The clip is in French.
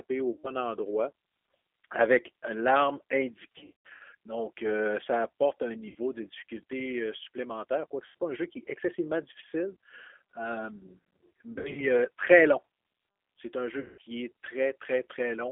au bon endroit avec l'arme indiquée. Donc, euh, ça apporte un niveau de difficulté euh, supplémentaire, quoique n'est pas un jeu qui est excessivement difficile, euh, mais très long. C'est un jeu qui est très, très, très long